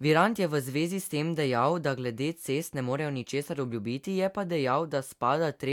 Virant je v zvezi s tem dejal, da glede cest ne morejo ničesar obljubiti, je pa dejal, da spada